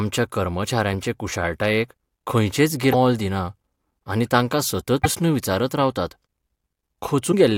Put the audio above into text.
आमच्या कर्मचाऱ्यांचे कुशळटायेक खंयचेंच मोल दिना आनी तांकां सतत प्रस्न विचारत रावतात. खचून